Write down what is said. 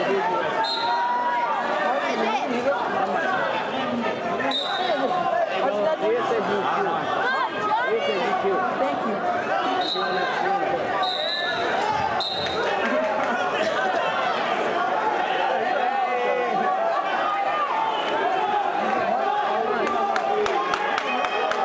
Thank you.